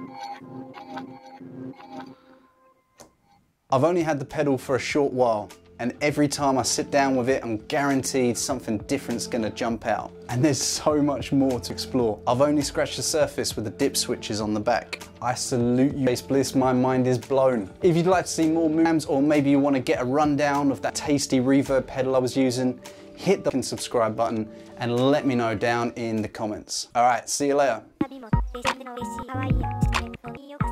I've only had the pedal for a short while and every time I sit down with it, I'm guaranteed something different's gonna jump out. And there's so much more to explore. I've only scratched the surface with the dip switches on the back. I salute you Chase Bliss, my mind is blown. If you'd like to see more Mood Jams or maybe you wanna get a rundown of that tasty reverb pedal I was using, hit the and subscribe button and let me know down in the comments. All right, see you later.